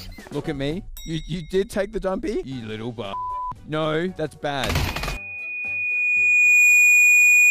Look at me. You you did take the dumpy? You little b. No, that's bad.